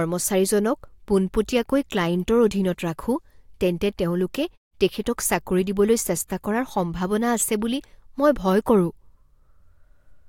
কৰ্মচাৰীজনক পোনপটীয়াকৈ ক্লায়েণ্টৰ অধীনত ৰাখোঁ তেন্তে তেওঁলোকে তেখেতক চাকৰি দিবলৈ চেষ্টা কৰাৰ সম্ভাৱনা আছে বুলি মই ভয় কৰোঁ।